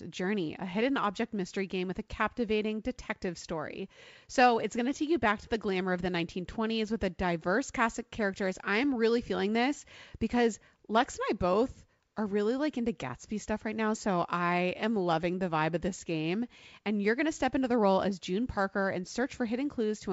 Journey, a hidden object mystery game with a captivating detective story. So it's going to take you back to the glamour of the 1920s with a diverse cast of characters. I'm really feeling this because Lex and I both are really like into Gatsby stuff right now. So I am loving the vibe of this game. And you're going to step into the role as June Parker and search for hidden clues to